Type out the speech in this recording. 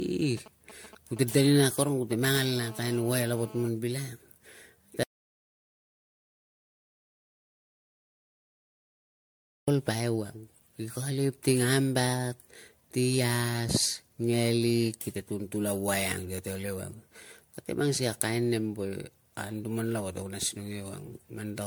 kute de nina akorong kute mangal nang na kain waia lava tuman bilangang. Tan ol pa ewang, ki kalip ti ngambak, ti ias, ngelik, kite tun tul a waia ang kate ol ewang. Kate mang sikai na kain nem woe anutuman lava kata kun asinong ia awang. Man taka